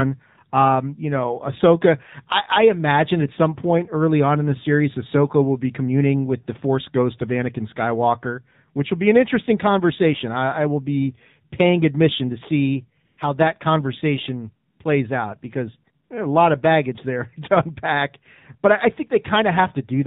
Um, you know, Ahsoka. I, I, imagine at some point early on in the series, Ahsoka will be communing with the Force ghost of Anakin Skywalker, which will be an interesting conversation. I, I will be paying admission to see how that conversation plays out because a lot of baggage there to unpack. But I, think they kind of have to do